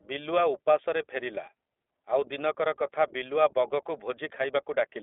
ବିଲୁଆ ଉପାସରେ ଫେରିଲା, ଆଉ ଦିନକର କଥା ବିଲୁଆ ବଗକୁ ଭୋଜି ଖାଇବାକୁ ଡାକିଲା